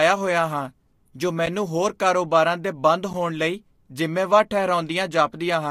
ਹੋਇਆ ਹਾਂ ਜੋ ਮੈਨੂੰ ਹੋਰ ਕਾਰੋਬਾਰਾਂ ਦੇ ਬੰਦ ਹੋਣ ਲਈ ਜ਼ਿੰਮੇਵਾਰ ਠਹਿਰਾਉਂਦੀਆਂ ਜਾਪਦੀਆਂ